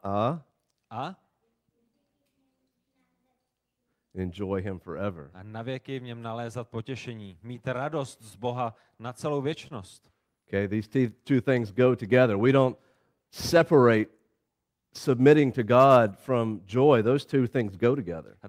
A? A? enjoy him forever. A navěky v něm nalézat potěšení, mít radost z Boha na celou věčnost. Okay, these two things go together. We don't separate submitting to God from joy. Those two things go together. A